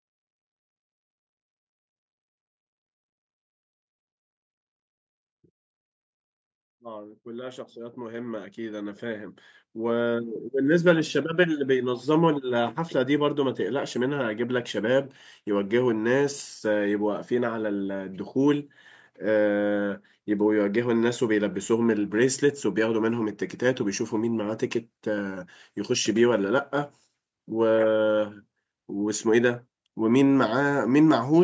اه كلها شخصيات مهمة أكيد أنا فاهم و- وبالنسبة للشباب اللي بينظموا الحفلة دي برضو ما تقلقش منها أجيب لك شباب يوجهوا الناس آه، يبقوا واقفين على الدخول آه، يبقوا يواجهوا الناس وبيلبسوهم البريسلتس وبياخدوا منهم التيكتات وبيشوفوا مين معاه تيكت آه، يخش بيه ولا لأ و... واسمه ايه ده ومين معاه مين معهوش